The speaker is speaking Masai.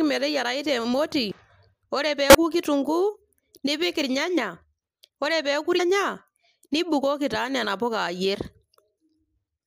meteyirayu te moti ,ore peku kitunguu ,nipik irnyanya, ore peku irnyanya nibukoki taa nena puka ayier